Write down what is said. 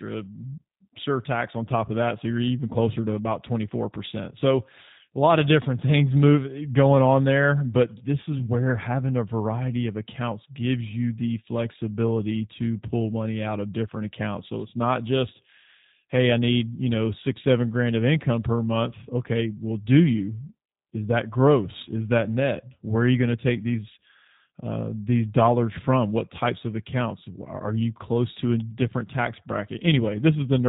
extra surtax on top of that. So you're even closer to about 24%. So a lot of different things move going on there, but this is where having a variety of accounts gives you the flexibility to pull money out of different accounts. So it's not just, hey, I need, you know, six, seven grand of income per month. Okay, well, do you? Is that gross? Is that net? Where are you going to take these? Uh, these dollars from? What types of accounts? Are you close to a different tax bracket? Anyway, this is the